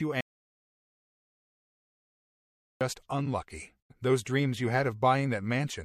you just unlucky. Those dreams you had of buying that mansion,